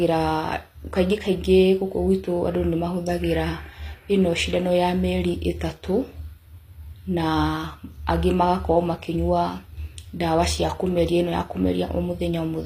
kaingĩ kaingĩ gũkũ gwitũ andũ nĩmahũthagĩra ĩno cindano ya mĩeri ĩtatũ, na angĩ magakorwo makĩnyua ndawa ciakũmeria, ĩno ya kũmeria o mũthenya o